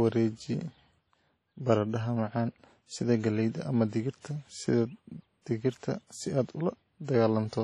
wareeji baradhada macaan sida galleyda ama digirta sida digirta si aad ula dagaallanto